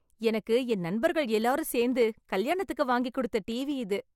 எனக்கு என் நண்பர்கள் எல்லாரும் சேர்ந்து கல்யாணத்துக்கு வாங்கி கொடுத்த டிவி இது.